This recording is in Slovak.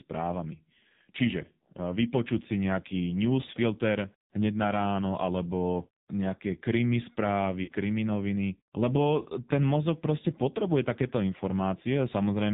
správami. Čiže vypočuť si nejaký news filter hneď na ráno, alebo nejaké krimi správy, kriminoviny, lebo ten mozog proste potrebuje takéto informácie. Samozrejme,